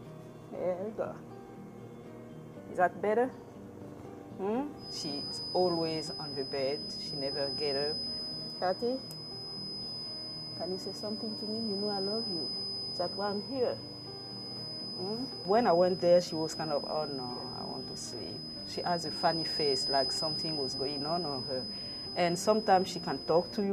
There we go. Is that better? Hmm? She's always on the bed. She never get up. Kathy? Can you say something to me? You know I love you. That's why I'm here. Mm? When I went there, she was kind of, oh no, I want to sleep. She has a funny face, like something was going on on her. And sometimes she can talk to